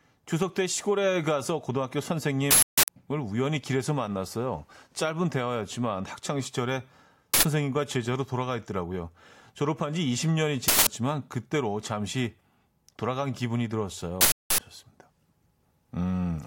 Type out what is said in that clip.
추석 때 시골에 가서 고등학교 선생님을 우연히 길에서 만났어요. 짧은 대화였지만 학창 시절에 선생님과 제자로 돌아가 있더라고요. 졸업한 지 20년이 지났지만 그때로 잠시 돌아간 기분이 들었어요. 하셨습니다. 음,